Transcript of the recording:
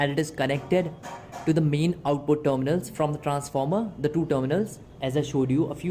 and it is connected to the main output terminals from the transformer the two terminals as i showed you a few